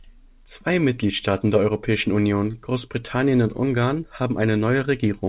Zwei Mitgliedstaaten der Europäischen Union, Großbritannien und Ungarn, haben eine neue Regierung.